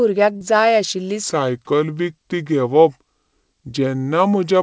भुरग्याक जाय आशिल्ली सायकल विकती घेवप जेन्ना म्हज्या